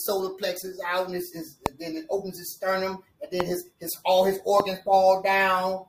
solar plexus out, and then it opens his sternum, and then his his all his organs fall down.